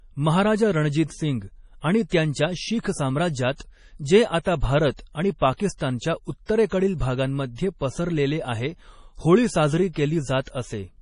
महाराजा रणजित सिंग आणि त्यांच्या शीख साम्राज्यात, जे आता भारत आणि पाकिस्तानच्या उत्तरेकडील भागांमध्ये पसरलेले आहे, होळी साजरी केली जात असे.